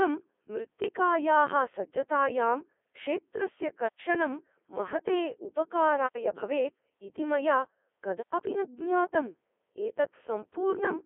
मृत्तिकायाः सज्जतायां क्षेत्रस्य कर्षणं महते उपकाराय भवेत् इति मया कदापि न ज्ञातम्। एतत् सम्पूर्णं